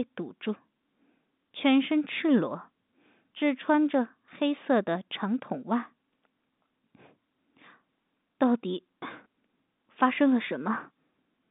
堵住，全身赤裸，只穿着黑色的长筒袜。到底……发生了什么？